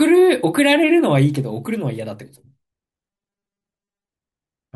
る、送られるのはいいけど、送るのは嫌だってこと